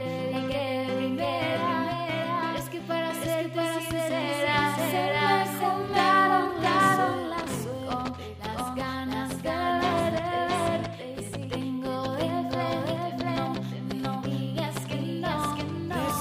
la que te dediqué de primera. Pero es que para hacerte